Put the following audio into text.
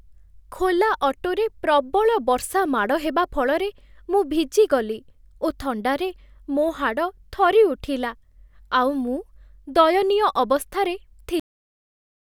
ଖୋଲା ଅଟୋରେ ପ୍ରବଳ ବର୍ଷା ମାଡ଼ ହେବା ଫଳରେ ମୁଁ ଭିଜିଗଲି ଓ ଥଣ୍ଡାରେ ମୋ ହାଡ଼ ଥରି ଉଠିଲା, ଆଉ ମୁଁ ଦୟନୀୟ ଅବସ୍ଥାରେ ଥିଲି।